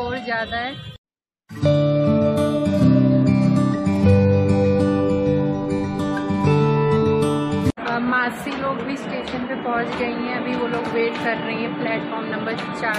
शोर ज़्यादा है मासी लोग भी स्टेशन पे पहुंच गई हैं अभी वो लोग वेट कर रही हैं प्लेटफॉर्म नंबर चार